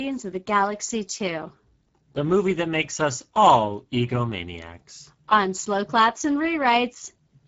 of the Galaxy 2, the movie that makes us all egomaniacs. On slow claps and rewrites.